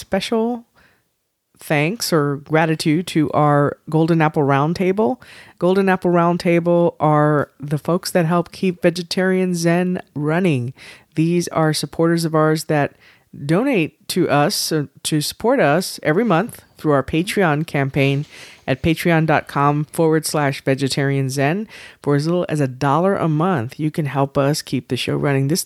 special thanks or gratitude to our Golden Apple Roundtable. Golden Apple Roundtable are the folks that help keep Vegetarian Zen running. These are supporters of ours that donate to us uh, to support us every month through our Patreon campaign at patreon.com forward slash vegetarian zen. For as little as a dollar a month, you can help us keep the show running. This